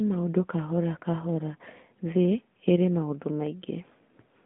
maũndũ kahora kahora thĩ ĩrĩ maũndũ maingĩ